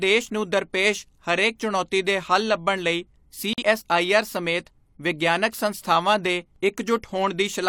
ਦੇਸ਼ ਨੂੰ ਦਰਪੇਸ਼ ਹਰੇਕ ਚੁਣੌਤੀ ਦੇ ਹੱਲ ਲੱਭਣ ਲਈ ਸੀਐੱਸਆਈਆਰ ਸਮੇਤ ਵਿਗਿਆਨਕ ਸੰਸਥਾਨਾਂ ਦੇ ਇੱਕਜੁਟ ਹੋਣ ਦੀ